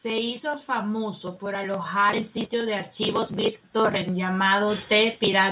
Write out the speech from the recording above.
Se hizo famoso por alojar el sitio de archivos BitTorrent llamado The Pirate